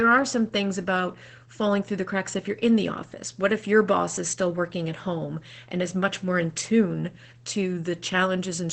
are some things about falling through the cracks if you're in the office. What if your boss is still working at home and is much more in tune to the challenges and